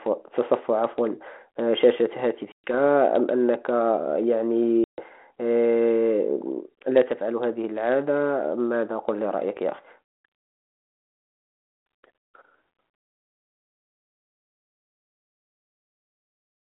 تصفع عفوا آه، شاشة هاتفك أم أنك يعني آه، لا تفعل هذه العادة ماذا قل لي رأيك يا